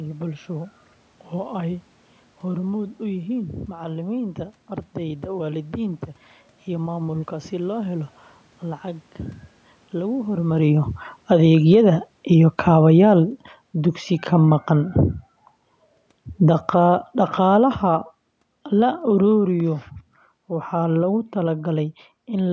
bulsho oo ay hormuud u yihiin macalimiinta, ardayda, waalidiinta, iyo maamulka si loo helo lacag lagu horumariyo adeegyada iyo kaabayaal dugsiga ka maqan. Dhaqaalaha la ururiyo waxaa loogu tala galay in